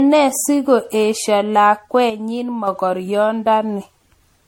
ene sigo esho-o lakwetnyin mogoryondani